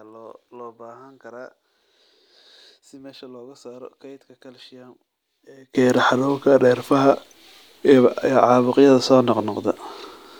loo baahan karaa si meesha looga saaro kaydka calcium ee keena xanuunka neerfaha iyo caabuqyada soo noqnoqda.